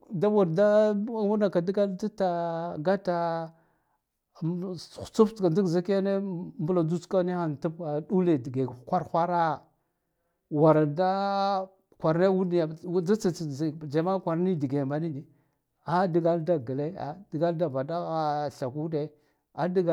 dawar da awna ka dgalada tsata gata hutsat tska zak ndikene mbladuha tska niha dule dige kwal hawara war da kwaran yadag tsitsa jama'a kwarane nidike manin bi a dgalada gle a dgala da vaɗaya a sakude adgala